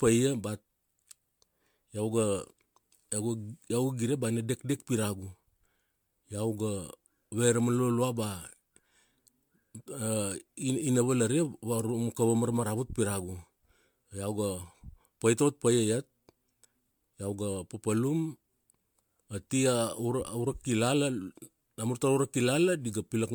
pa ia bat, iau ga, iau ga, iau ga gire ba na dekdek piragu. Iau ga, ve ra umana lualua ba, ina ina valaria varurung ma kavava marmaravut piragu. Iau ga, pait ot paia iat. Iau ga papalum, ati aurua, aurua kilala namur tara ura kilala, di ga pilak